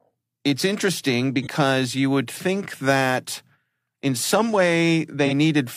it's interesting because you would think that in some way they needed